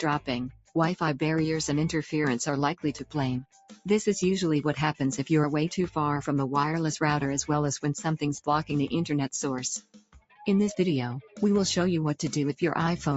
dropping, Wi-Fi barriers and interference are likely to blame. This is usually what happens if you're way too far from the wireless router as well as when something's blocking the internet source. In this video, we will show you what to do if your iPhone